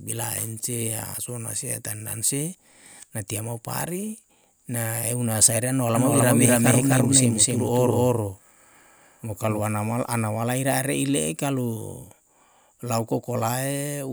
lain se a sona se a tandan se na tia mau pari na euna saere na olama ira me hekaru nae mesae muturu oro mo kalu ana mal ana wala ira re'ire le'e kalu lau kokolae